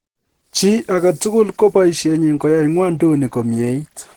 Chi agetugul ko boisyenyin koyai ng'wonduni komnyeit.